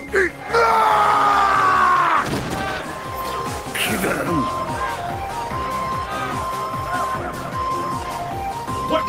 What